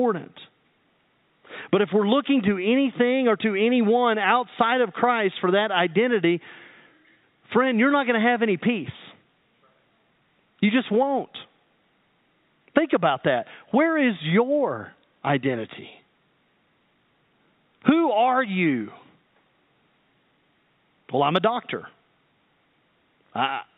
important. But if we're looking to anything or to anyone outside of Christ for that identity, friend, you're not going to have any peace. You just won't. Think about that. Where is your identity? Who are you? Well, I'm a doctor. I,